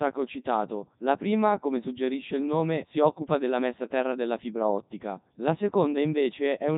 che ho citato? La prima, come suggerisce il nome, si occupa della messa a terra della fibra ottica. La seconda invece è una